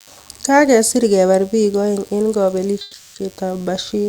Kagesir kebar bik aeng eng kapelishiet ap Bashir